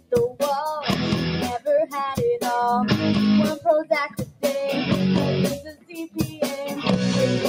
the wall. never had it all. One Prozac a day, a CPA. Her